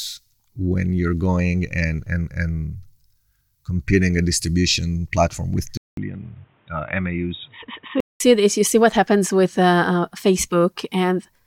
when you're going and and and Competing a distribution platform with 2 billion uh, MAUs. So, so, you see this, you see what happens with uh, uh, Facebook and